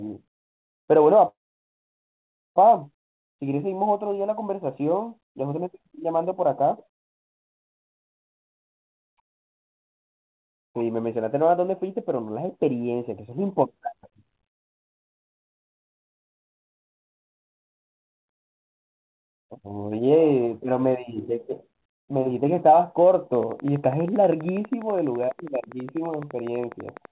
Pero bueno, papá, si quieres seguimos otro día la conversación. Ya justamente me estoy llamando por acá. Sí, me mencionaste no a dónde fuiste, pero no las experiencias, que eso es lo importante. Oye, pero me dijiste que, me dijiste que estabas corto y estás es larguísimo de lugar, y larguísimo de experiencias,